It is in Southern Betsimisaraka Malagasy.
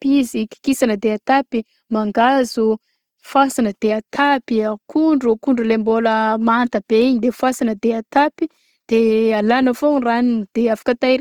izy; kikisana de atapy; mangahazo, foasana de atapy, akondro akondro le mbôla manta be igny de foasana de atapy; de alagna foagna ranony de afaka